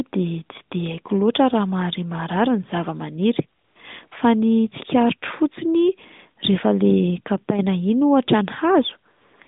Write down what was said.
de tsy de haiko loatra raha mahare maharary ny zava-maniry, fa ny tsikaritro fotsiny rehefa le kapaina iny ohatra ny hazo